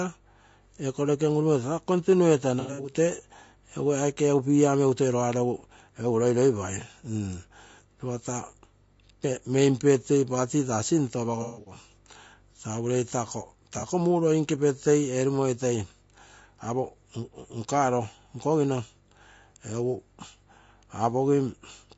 ee roikene un-rumoi tata continue eeta, nagai egu tee beer omi egu toi rogaro roiroipai. lopa taa main birthday party tata sinto apagorogu. Urei taa ako loinke birthday toi nkaro apogim